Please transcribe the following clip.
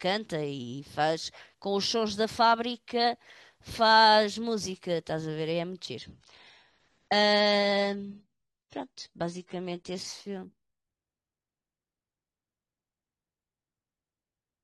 canta e faz com os sons da fábrica, faz música, estás a ver? É muito giro. Ahm, pronto, basicamente esse filme.